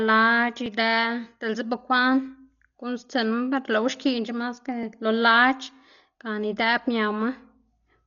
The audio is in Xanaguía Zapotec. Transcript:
lac̲h̲ idëꞌ diꞌltse bukwaꞌn guꞌnnstsiꞌnma per lëꞌwu xkiꞌn mas que lo lac̲h̲ gana idëꞌb ñama.